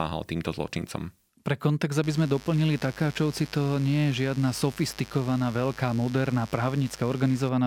týmto zločincom. Pre kontext, aby sme doplnili, Takáčovci to nie je žiadna sofistikovaná, veľká, moderná, právnická, organizovaná